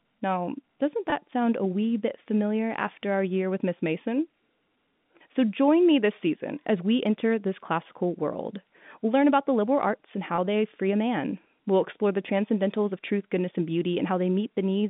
Now, doesn't that sound a wee bit familiar after our year with Miss Mason? So join me this season as we enter this classical world. We'll learn about the liberal arts and how they free a man. We'll explore the transcendentals of truth, goodness, and beauty and how they meet the needs